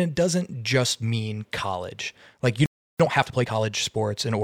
it doesn't just mean college. Like, you don't have to play college sports in